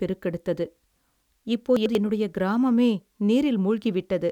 பெருக்கெடுத்தது, இப்போது என்னுடைய கிராமமே நீரில் மூழ்கி விட்டது.